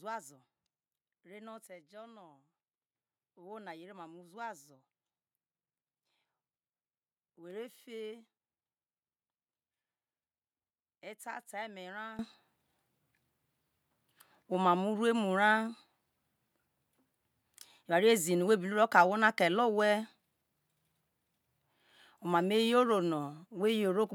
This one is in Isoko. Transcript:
uzuazo re no te ho no owho na yere emamo uzuazu were de eta eta eme ra omamo uruemu ra eware eware ezi no who bi like awho no ekele owhe emamo eyoro no we yoro